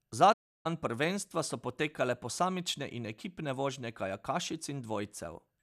Zadnji dan prvenstva so potekale posamične in ekipne vožnje kajakašic in dvojcev.